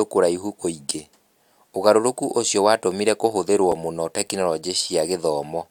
kũraihu kũingĩ, ũgarũrũku ũcio watũmire kũhũthĩrwo mũno tekinoronjĩ cia gĩthomo